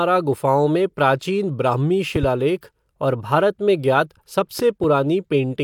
गुफाओं में प्राचीन ब्राह्मी शिलालेख और भारत में ज्ञात सबसे पुरानी पेंटिंग